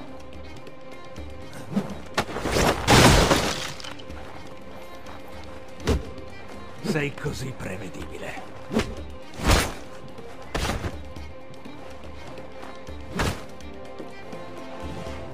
sei così prevedibile.